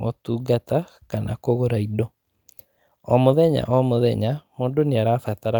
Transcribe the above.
motungata, kana kũgũra indo. O mũthenya o mũthenya, mũndũ nĩarabatara